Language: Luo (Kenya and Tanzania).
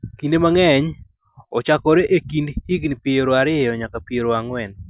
Kinde mang�eny, ochakore e kind higni 20 nyaka 40.